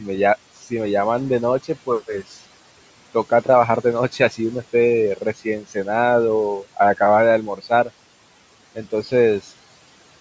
me, ya- si me llaman de noche, pues toca trabajar de noche, así uno esté recién cenado, al acabar de almorzar. Entonces,